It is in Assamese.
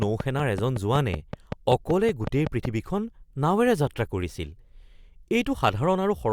নৌ সেনাৰ এজন জোৱানে অকলে গোটেই পৃথিৱীখন নাৱেৰে যাত্ৰা কৰিছিল। এইটো সাধাৰণ আৰু